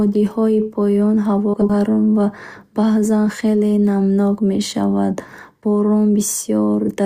водиҳои поён, ҳаво гарм ва баъзан хеле намнок мешавад. Борон бисёр